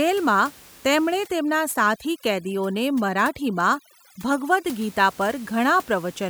જેલમાં, તેમણે તેમના સાથી કેદીઓને મરાઠીમાં ભગવદ ગીતા પર ઘણા પ્રવચનો